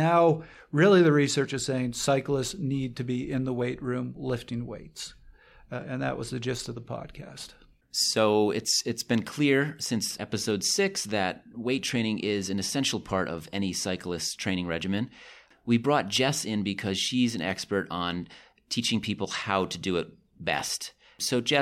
now, really, the research is saying cyclists need to be in the weight room lifting weights. Uh, and that was the gist of the podcast. So it's it's been clear since episode 6 that weight training is an essential part of any cyclist's training regimen. We brought Jess in because she's an expert on teaching people how to do it best. So Jess,